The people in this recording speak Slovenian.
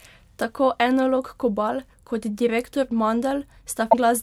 Tako enolog Kobal, kot direktor Mandl, sta glas